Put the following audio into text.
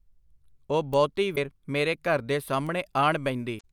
ਉਹ ਬਹੁਤੀ ਵੇਰ ਮੇਰੇ ਘਰ ਦੇ ਸਾਹਮਣੇ ਆਣ ਬਹਿੰਦੀ.